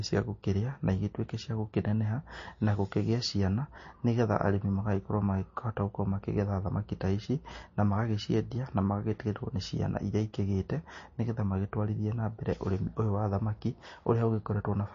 ciagũkĩrĩa na igĩtuĩke ciagũkĩneneha. Na gũkĩgĩa ciana nĩgetha arĩmi makĩhote gũkorwo magĩkĩgetha thamaki ta ici na magagĩcienda na magagĩtigwo na ciana iria ikĩgĩte, nĩgetha magĩtwarithie na mbere ũrĩmi ũyũ wa thamaki ũrĩa ũgĩkoretwo na